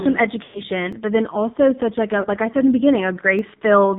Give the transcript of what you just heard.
awesome education, but then also such like a like I said in the beginning, a grace-filled